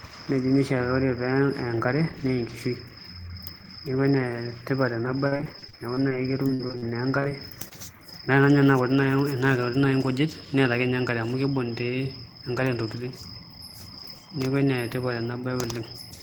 ore toi enkare naa enkishui neeku enetipat ena baye eneeku ketum ntokitin enkare ata ninye tenaa kuti naai nkujit neeta ake ninye enkare amu kiibung' tii enkare ntokitin neeku enetipat ena baye oleng'.